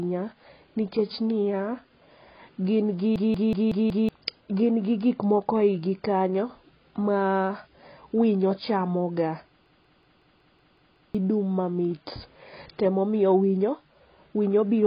nikech ni ya, gin gi gin gi gik moko ei gi kanyo ma winyo chamo ga dum ma mit. To ema omiyo winyo, winyo biro